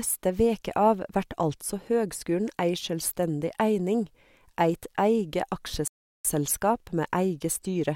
neste veke av vert altså høgskulen ei sjølvstendig eining, eit eige aksjeselskap med eige styre.